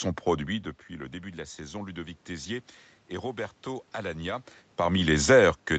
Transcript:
sont produits depuis le début de la saison Ludovic Tézier et Roberto Alagna. Parmi les airs que